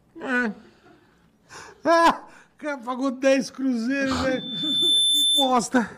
cara é, pagou 10 cruzeiros, velho. Né? Que bosta.